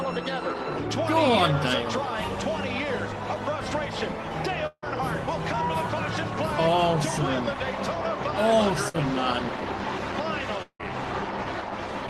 together. Go on, Dale. Trying, 20 years of frustration. Dale Earnhardt will come to the caution flag awesome. to win the Daytona 500. Awesome, man. Finally,